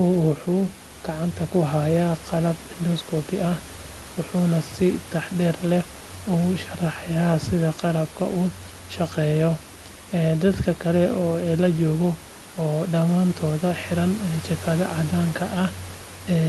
wuxuu gacanta ku hayaa qalab endoscope ah, wuxuuna si taxaddar leh ugu sharxayaa sida qalabkani u shaqeeyo. Dadka kale ee la jooga, oo dhammaantood xiran jaakadaha caddaanka ah ee